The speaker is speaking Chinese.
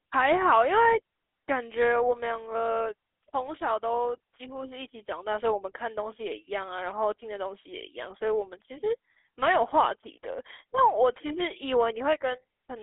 还好，因为感觉我们两个从小都几乎是一起长大，所以我们看东西也一样啊，然后听的东西也一样，所以我们其实蛮有话题的。那我其实以为你会跟可